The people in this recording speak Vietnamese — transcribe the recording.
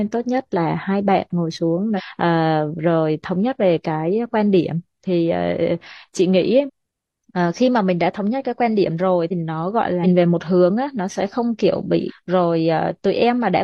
tốt nhất là hai bạn ngồi xuống nói à, rồi thống nhất về cái quan điểm thì ờ, chị nghĩ ờ, khi mà mình đã thống nhất cái quan điểm rồi nhìn nó gọi là nhìn về một hướng á nó sẽ không kiểu bị rồi ờ, tụi em mà đã